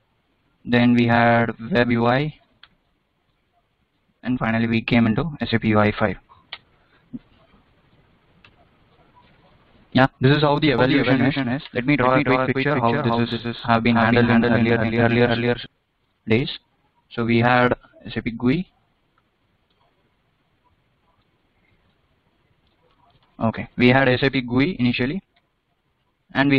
Then we had Web UI. And finally, we came into SAP UI 5. Yeah, this is how the evaluation is. Let me draw a quick picture how this is have been handled in earlier earlier days. So we had SAP GUI, Okay, we had SAP GUI initially, and we